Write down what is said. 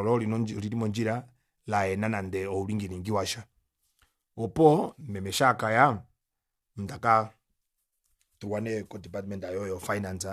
loye otalipopi oinima ili mondjila laahena nande oulingilingi washa opuwo meme eshi akaya ondaka tulwa nee ko department oyo finance